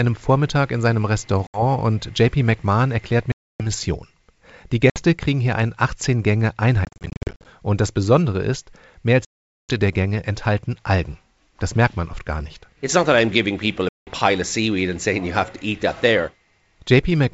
einem Vormittag in seinem Restaurant und JP McMahon erklärt mir Mission. Die Gäste kriegen hier ein 18-Gänge-Einheitsmenü und das Besondere ist, mehr als der Gänge enthalten Algen. Das merkt man oft gar nicht. It's not that I'm giving people a pile of seaweed and saying you have to eat that there. JP